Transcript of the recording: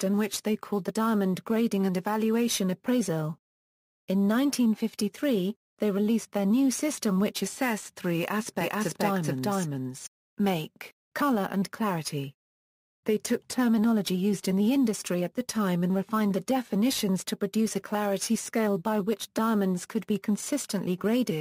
which they called the Diamond Grading and Evaluation Appraisal. In 1953, they released their new system which assessed three aspects of diamonds. Make, color and clarity. They took terminology used in the industry at the time and refined the definitions to produce a clarity scale by which diamonds could be consistently graded.